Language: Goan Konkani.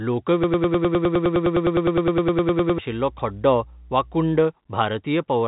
लोकवेदांच्या आशिल्लो खड्डो वा कुंड भारतीय